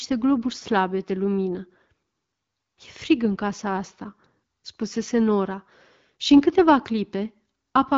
niște globuri slabe de lumină. E frig în casa asta, spuse Senora. și în câteva clipe apa